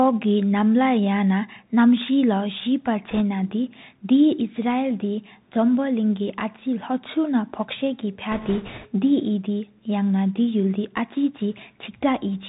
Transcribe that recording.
ཨིས་ར་ཡེལ་ཀོང་སྒང་གི་ནམ་ལ་ཡ་ད་ནམས་སངས་ལོ། ཟིཀ་པ་ཆེན་ད་ནཱ་དེ་འི་འིས་ར་ཡེལ་དེ་བཞོམ་ས་བྱང་གི། ཨ་ཅི་ཞིག་ལོ་འཆད་ན་ཕོ་གསར་དེ་བྱེད། དེ་ཡེ་དེ་ཡང་ན་དེ་ཡེ་དེ་ཨ་ཅིག་ཅིག། ཅིག་པ་ཡེ་ཅིག་གིན།